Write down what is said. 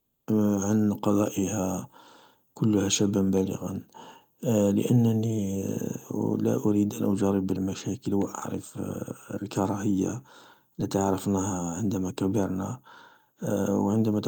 عن قضائها كلها شابا بالغا لانني لا اريد ان أجرب المشاكل و أعرف الكراهية التي عرفناها عندما كبرنا، و عندما